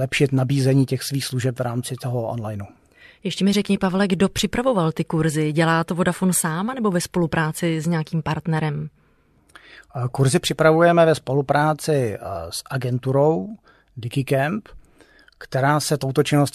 zlepšit nabízení těch svých služeb v rámci toho onlineu. Ještě mi řekni, Pavle, kdo připravoval ty kurzy? Dělá to Vodafone sám nebo ve spolupráci s nějakým partnerem? Eh, kurzy připravujeme ve spolupráci s agenturou DigiCamp, která se touto činností